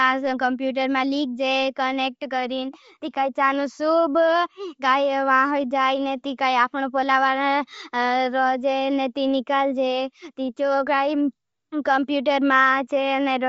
Chance computer मा लिख जे कनेक्ट करें। ती काई चानु सुब काई वाहजाई ने ती काई आपनो पलावार रोजे ने ती निकल जे ती। चो काई कॉंप्यूटर मा चे ने